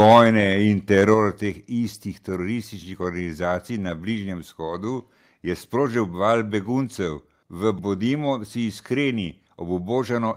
Vojne in teror teh istih terorističnih organizacij na Bližnjem vzhodu je sprožil val beguncev v, bodimo si iskreni, obubožano